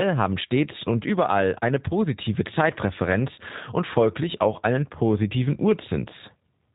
alle haben stets und überall eine positive Zeitpräferenz und folglich auch einen positiven Urzins.